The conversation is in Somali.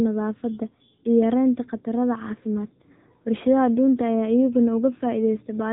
nadaafadda, iyo yaraynta khataraha caafimaad. Warshadaha dunta ayaa iyaguna uga faa’iideysta